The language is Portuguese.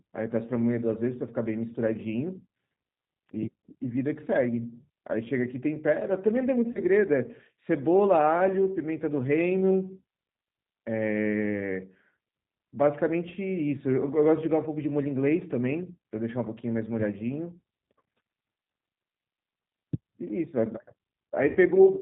aí eu peço para moer duas vezes para ficar bem misturadinho. E, e vida que segue. Aí chega aqui, tempera. Também não tem muito segredo, é cebola, alho, pimenta do reino. é Basicamente isso. Eu, eu gosto de jogar um pouco de molho inglês também, para deixar um pouquinho mais molhadinho. E isso. vai- Aí pegou. o